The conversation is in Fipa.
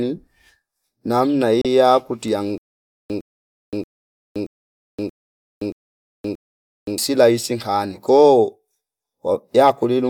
namna iyakutia yang- isilaisi nkhane ko yakulilu